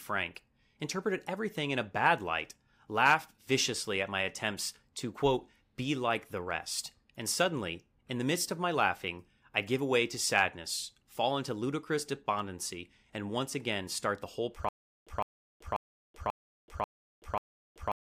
frank, interpreted everything in a bad light, laughed viciously at my attempts to, quote, be like the rest. And suddenly, in the midst of my laughing, I give way to sadness fall into ludicrous despondency, and once again start the whole process round